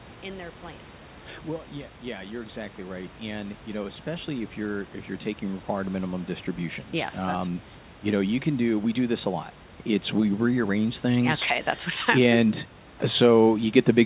in their plan. Well, yeah, yeah, you're exactly right, and you know, especially if you're if you're taking required minimum distributions. Yes, um, you know, you can do. We do this a lot. It's we rearrange things. Okay, that's what. happens. and so you get the biggest